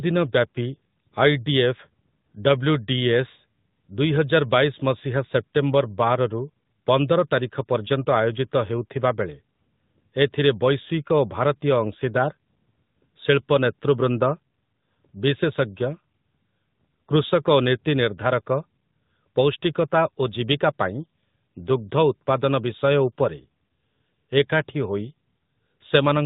ବ୍ୟାପି 'IDF.' 'WDS.' ଦୁଇହଜାର ବାଇଶ ମସିହା ସେପ୍ଟେମ୍ବର ବାର ରୁ ପନ୍ଦର ତାରିଖ ପର୍ଯ୍ୟନ୍ତ ଆୟୋଜିତ ହେଉଥିବାବେଳେ, ଏଥିରେ ବୈଶ୍ୱିକ ଓ ଭାରତୀୟ ଅଂଶୀଦାର, ଶିଳ୍ପ ନେତୃବୃନ୍ଦ, ବିଶେଷଜ୍ଞ, କୃଷକ ଓ ନୀତି ନିର୍ଦ୍ଧାରକ "ପୌଷ୍ଟିକତା ଓ ଜୀବିକା ପାଇଁ ଦୁଗ୍ଧ ଉତ୍ପାଦନ" ବିଷୟ ଉପରେ ଏକାଠି ହୋଇ ସେମାନଙ୍କ